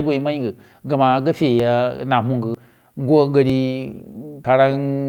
aybi yemay ngə gəma gəfiya, gari,